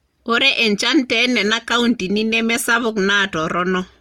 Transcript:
Ore enchan tenena kauntini neme sapuk naa torrono.